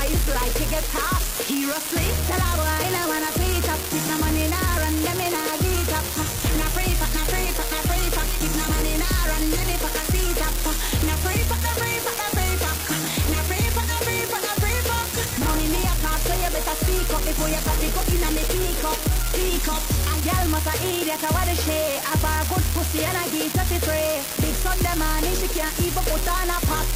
It's like you get tops. Seriously, tell a boy, you know, wanna sweet up. must a idiot, I wanna share. I Have a good pussy and I get it for free. Big Sunday morning, she can't even put on a pot.